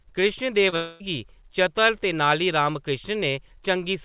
कृष्णदेवराय गी चतर तेनाली रामकृष्ण ने चंगी